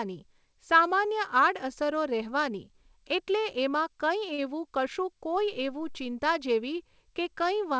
સામાન્ય આડઅસરો રહેવાની એટલે એમાં કંઈ એવું કશું કોઈ એવું ચિંતા જેવી કે કંઈ